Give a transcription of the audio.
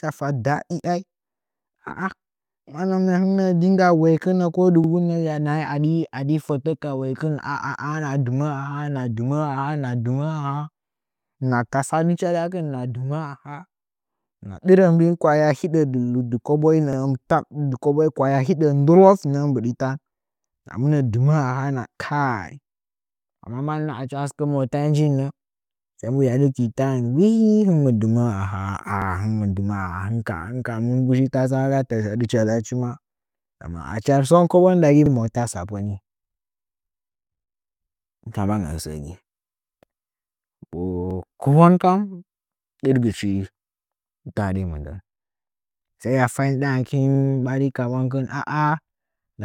cha fa daɗi ai kaa ma hɨn nɚɚ hin kɚ’dlugu hɨya nahai a di fɚtɚ ka waiktn ana dɨmɚ a hala hɨna dɨmɚɚ aha’a hɨna ɗɨrɚ mbi in kwaya hɨdɚ dɨ ko bonyi kwaya hiɗa mbiɗi ndɨloz nɚɚ mbɨɗi tan hɨna mɨna dɨmɚɚ aha a kai mannɚ achi a sɨka motanyi mjin hɨn mɨ dɨ mɚɚ ahaa hɨn kam tase hala tasadɨ chalyachi ma achi sɚn kobon ndagi mota tsappɚ ni tsamagɨna sɚ gi kobon ka ɗɨrgɨchi dade mɨndɚn sai ya fa inɗangɚkin ɓarin ka monkin aa